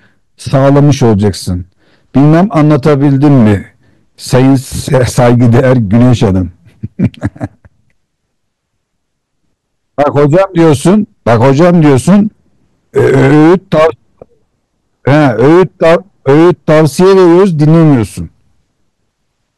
sağlamış olacaksın. Bilmem anlatabildim mi? Sayın Se- saygıdeğer Güneş Hanım. Bak hocam diyorsun, bak hocam diyorsun, e, öğüt tav ha, öğüt tav- öğüt tavsiye veriyoruz, dinlemiyorsun.